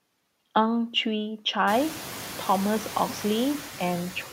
Ang Chwee Chai Thomas Oxley and